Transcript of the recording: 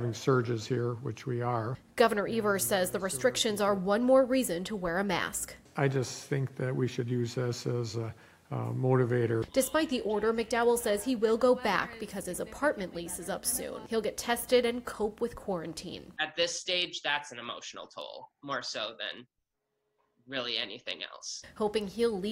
surges here, which we are. Governor Evers says the restrictions are one more reason to wear a mask. I just think that we should use this as a uh, motivator. Despite the order, McDowell says he will go back because his apartment lease is up soon. He'll get tested and cope with quarantine. At this stage, that's an emotional toll, more so than really anything else. Hoping he'll leave